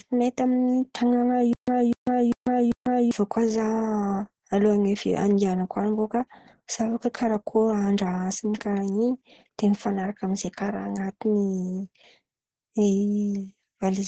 metimety amin̈'ny tanàn̈a avô koa zah alohan̈y andehen̈ako an̈y bakà zahavako karàkôry andra an̈y, karà in̈y de mifan̈araka amin'izen̈y kà raha an̈atiny ny valizy